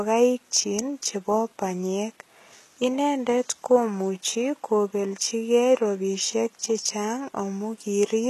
ngokaik chi chebo banyek inendet komuchi kopelchigei robishek chechang amu kirip